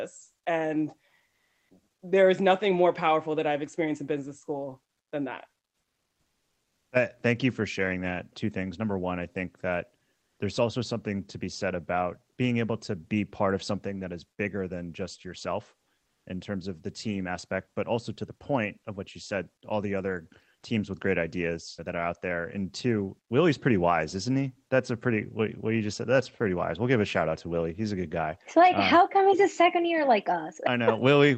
And there is nothing more powerful that I've experienced in business school than that. thank you for sharing that. Two things. Number one, I think that there's also something to be said about being able to be part of something that is bigger than just yourself in terms of the team aspect, but also to the point of what you said, all the other teams with great ideas that are out there. And two, Willie's pretty wise, isn't he? That's a pretty what, you just said. That's pretty wise. We'll give a shout out to Willie. He's a good guy. It's like, um, how come he's a second year like us? I know, Willie.